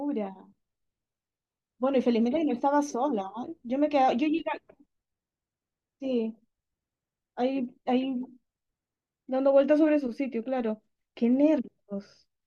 Bueno, y felizmente que no estaba sola. ¿eh? Yo me quedaba, yo llegaba, sí, ahí, ahí dando vueltas sobre su sitio, claro. Qué nervios.